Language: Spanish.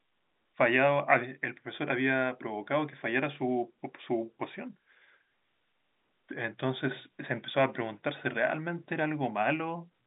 fallado, a- el profesor había provocado que fallara su, su poción? Entonces se empezó a preguntar si realmente era algo malo,